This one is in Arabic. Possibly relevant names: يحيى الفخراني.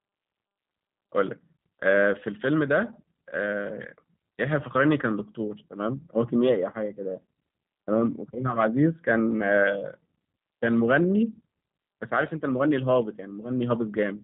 اقول لك آه في الفيلم ده آه يحيى الفخراني كان دكتور تمام هو كيميائي او حاجه كده يعني. تمام وكريم عبد العزيز كان آه كان مغني بس عارف انت المغني الهابط يعني مغني هابط جامد